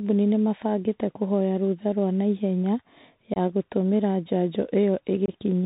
nĩmabangĩte kũhoya rũtha rwa naihenya ya gũtũmĩra njanjo ĩyo ĩgĩkinya